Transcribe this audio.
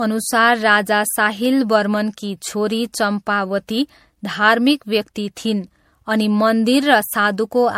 राजा साहिल वर्मनकी छोरी चम्पावती धार्मिक व्यक्ति थिइन् अनि मन्दिर र साधुको